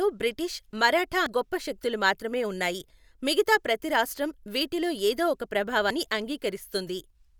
British, Maratha గొప్ప శక్తులు మాత్రమే ఉన్నాయి, మిగతా ప్రతి రాష్ట్రం వీటిలో ఏదో ఒక ప్రభావాన్ని అంగీకరిస్తుంది.